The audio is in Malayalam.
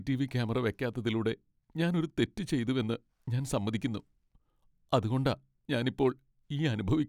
ടി. വി. ക്യാമറ വെക്കാത്തതിലൂടെ ഞാൻ ഒരു തെറ്റ് ചെയ്തുവെന്ന് ഞാൻ സമ്മതിക്കുന്നു, അതുകൊണ്ടാ ഞാൻ ഇപ്പോൾ ഈ അനുഭവിക്കുന്നെ